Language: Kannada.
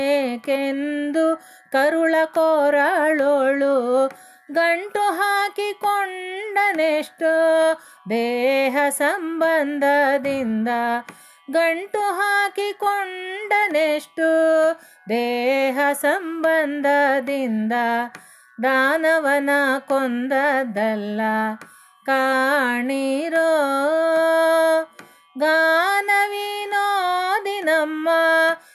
ಬೆಳೆಯಬೇಕೆಂದು ಕರುಳ ಕೋರಳೋಳು ಗಂಟು ಹಾಕಿಕೊಂಡನೆಷ್ಟು ದೇಹ ಸಂಬಂಧದಿಂದ ಗಂಟು ಹಾಕಿಕೊಂಡನೆಷ್ಟು ದೇಹ ಸಂಬಂಧದಿಂದ ದಾನವನ ಕೊಂದದಲ್ಲ ಕಾಣಿರೋ ದಿನಮ್ಮ